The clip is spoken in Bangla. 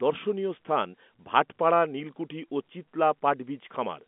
দর্শনীয় স্থান ভাটপাড়া নীলকুঠি ও চিৎলা পাটবীজ খামার